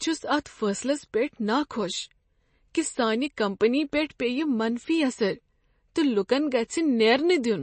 چھُس اتھ فیصلس پیٹھ ناخوش کہ سٲنۍ کمپنی پیٹھ پیٚیہ منفی اثر تہٕ لوٗکن گژھہ نیرنہ دیُن۔